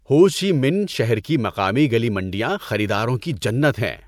ہو Chi Minh شہر کی مقامی گلی منڈیاں خریداروں کی جنت ہیں۔